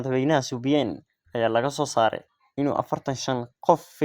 Madhaxweynah suubiyeen aya lakasosare inu afartaan shan qof